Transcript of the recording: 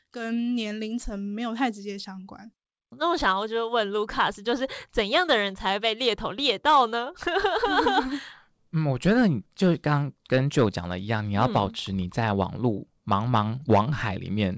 跟年龄层没有太直接相关。那我想要就是问卢卡斯，就是怎样的人才会被猎头猎到呢？嗯，我觉得你就是刚 j 跟 e 讲的一样，你要保持你在网络茫茫网海里面